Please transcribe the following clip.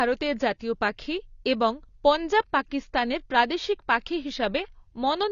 ভারতের জাতীয় পাখি এবং পঞ্জাব, পাকিস্তানের প্রাদেশিক পাখি হিসাবে মনোনীত